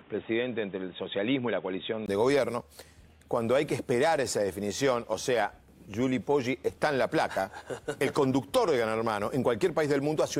presidente entre el socialismo y la coalición de gobierno cuando hay que esperar esa definición, o sea, Juli Poggi está en la placa, el conductor de Gran Hermano en cualquier país del mundo hace